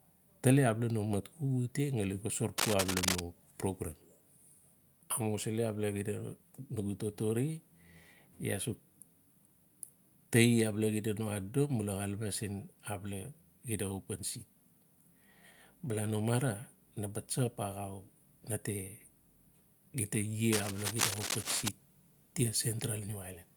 tali abia no mat xuxute ngali xosar pua abala no program. Amusili abala xida, nugu totore, iaa suk taii abala xide no adodo mula xalame siin abala xida open seat. Balano mara naba tsap axau na te xida ie abala open seat, tia Sentral niu ailan.